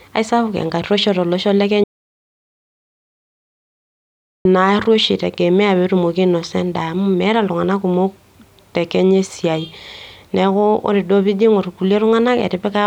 Aisapuk enkarruisho tolosho le Kenya ina arruisho eitegemea petumoki ainosa endaa, amu meeta iltung'ana kumok te Kenya esiai niaku ore duo tenijo aing'orr kulie tung'ana, etipika